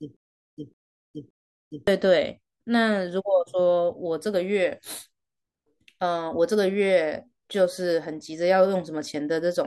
对对，那如果说我这个月，嗯、我这个月就是很急着要用什么钱的这种